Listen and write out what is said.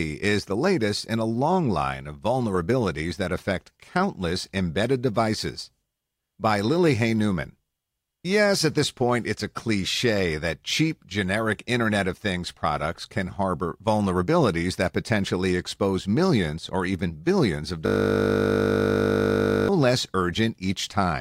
is the latest in a long line of vulnerabilities that affect countless embedded devices. By Lily Hay Newman. Yes, at this point, it's a cliche that cheap, generic Internet of Things products can harbor vulnerabilities that potentially expose millions or even billions of less urgent each time.